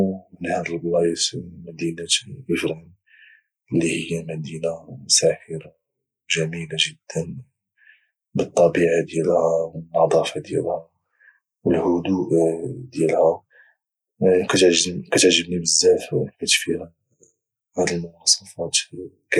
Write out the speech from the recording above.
ومن هاد البلايص مدينة افران اللي هي مدينة ساحرة وجميلة جدا بالطبيعة ديالها والنظافة ديالها والهدوء ديالها كتعجبني بزاف كتعجبني بزاف حيت فيها هاد المواصفات